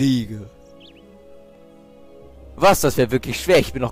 Fliege. Was? Das wäre wirklich schwer. Ich bin noch